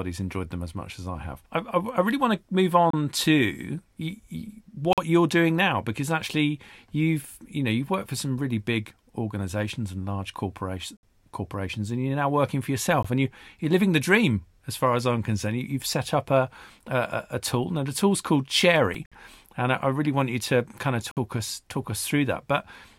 enjoyed them as much as I have. I, I, I really want to move on to what you're doing now because actually you've you know you've worked for some really big organisations and large corporations corporations and you're now working for yourself and you, you're living the dream as far as I'm concerned. You, have set up a, a, a tool, and the tool's called Sharey, and I, I really want you to kind of talk us talk us through that. But